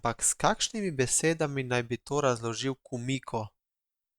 Ampak s kakšnimi besedami naj bi to razložil Kumiko?